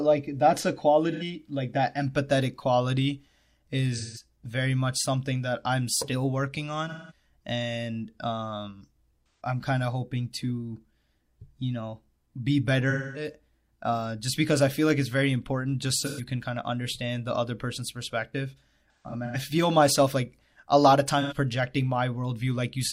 like, that's a quality, like that empathetic quality, is very much something that I'm still working on, and um, I'm kind of hoping to, you know, be better it uh, just because I feel like it's very important just can kind of understand the other person's perspective. Um, and I feel myself like a lot of times projecting my worldview, like you